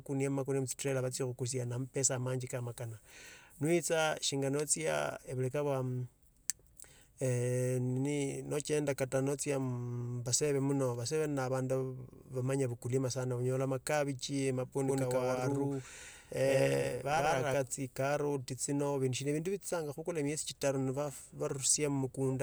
mumakunia makunia mutsitrela nivatsia khukusia na mapesa amanji kamakana. niwitsa shinga notsia evuleka vwa mm eeh nini nochenda kate notsia mm mvaseve muno vaseve navandu vaa vamanya ovukulima sana onyala khunyola makavuji. mabwoni ka waru eeh varaka etsikaroti tsino. vindu shina vindu vitsitsanga khuvukula emiesi chitaru. ni vaa fu nivarusia mumikunda